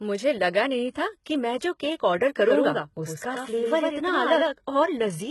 मुझे लगा नहीं था कि मैं जो केक ऑर्डर करूँगा उसका फ्लेवर इतना अलग और लजीज़